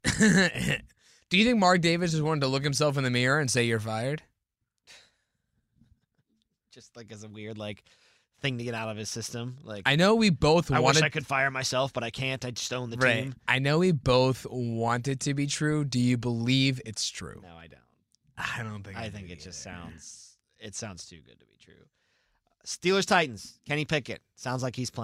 Do you think Mark Davis just wanted to look himself in the mirror and say "You're fired"? Just like as a weird like thing to get out of his system. Like I know we both I wanted. I could fire myself, but I can't. I just own the right. team. I know we both want it to be true. Do you believe it's true? No, I don't. I don't think. I, think it either. just sounds. It sounds too good to be true. Steelers Titans. Kenny Pickett sounds like he's